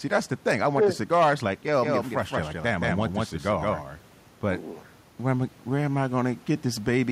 See, that's the thing. I want yeah. the cigars. like, yo, I'm getting frustrated. Like, damn, I want the cigar, but where am I? Where am I going to get this baby?